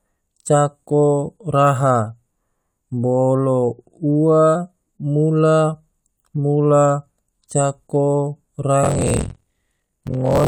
cako raha, bolo ua mula-mula cako range, ngone